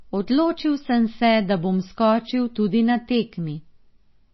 Odločil sem se, da bom skočil tudi na tekmi.